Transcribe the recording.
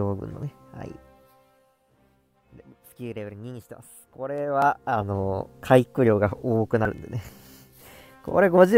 王軍のね、はい。スキルレベル2にしてます。これは、あのー、回復量が多くなるんでねこれ50